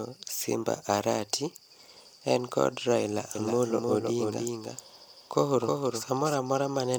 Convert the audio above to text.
Simba Arati, en kod Raila Amollo Odinga. Koro, samoramora maneno